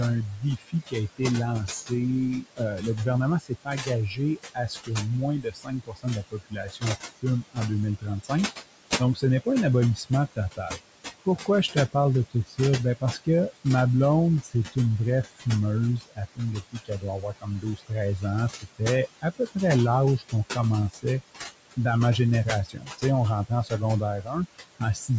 un défi qui a été lancé. Euh, le gouvernement s'est engagé à ce que moins de 5 de la population fume en 2035. Donc, ce n'est pas un abolissement total. Pourquoi je te parle de tout ça? Ben parce que ma blonde, c'est une vraie fumeuse. Elle fume depuis qu'elle doit avoir comme 12-13 ans. C'était à peu près l'âge qu'on commençait dans ma génération. Tu on rentrait en secondaire 1. En sixième